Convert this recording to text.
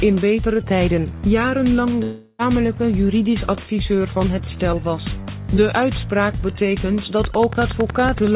in betere tijden, jarenlang de gezamenlijke juridisch adviseur van het stel was. De uitspraak betekent dat ook advocaat Laura